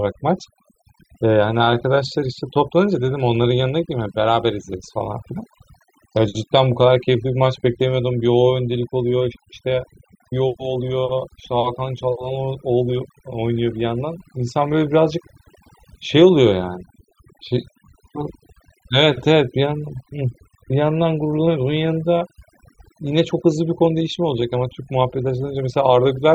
olarak maç. E, hani arkadaşlar işte toplanınca dedim onların yanına gideyim hani beraber izleriz falan filan. Ya cidden bu kadar keyifli bir maç beklemiyordum. Bir o öndelik oluyor işte bir o oluyor. İşte Hakan Çalhanoğlu oluyor oynuyor bir yandan. İnsan böyle birazcık şey oluyor yani. Şey, evet evet bir yandan hı. bir yandan gururlanıyor. Bunun yanında Yine çok hızlı bir konu değişimi olacak ama Türk muhabbeti açılınca mesela Arda Güler